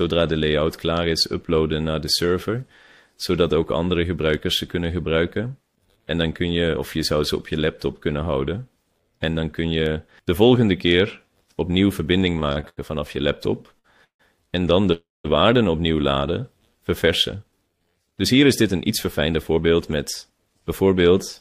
zodra de layout klaar is, uploaden naar de server. Zodat ook andere gebruikers ze kunnen gebruiken. En dan kun je, of je zou ze op je laptop kunnen houden. En dan kun je de volgende keer opnieuw verbinding maken vanaf je laptop. En dan de waarden opnieuw laden, verversen. Dus hier is dit een iets verfijnder voorbeeld met Bijvoorbeeld,